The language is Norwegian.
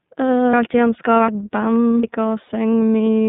Har alltid ønsket å et band, liker å søng mye.